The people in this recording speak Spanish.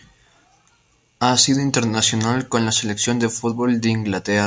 Ha sido internacional con la Selección de fútbol de Inglaterra.